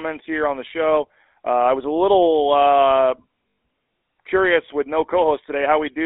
here on the show. Uh, I was a little curious with no co-host today how we do,